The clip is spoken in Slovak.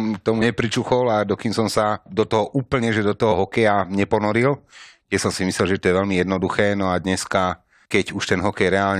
tomu nepričuchol a dokým som sa do toho úplne, že do toho hokeja neponoril, kde som si myslel, že to je veľmi jednoduché, no a dneska, keď už ten hokej reálne